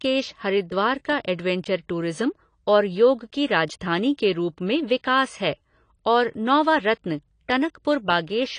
ऋषिकेश, हरिद्वार का adventure tourism और योग की राजधानी के रूप में विकास है और नौवा रत्न टनकपुर बागेश्वर